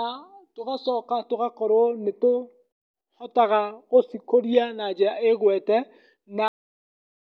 tũgacoka tũgakorwo nĩ tũhotaga gũcikũria na njĩra ĩgwete, na